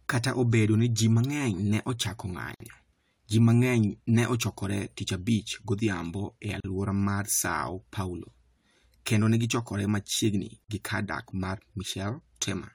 Kata obedo ni ji mang'eny ne ochako ng'anyo, ji mang'eny ne ochokore Tich Abich godhiambo e alwora mar Săo Paulo, kendo ne gichokore machiegni gi kar dak mar Michel Temer.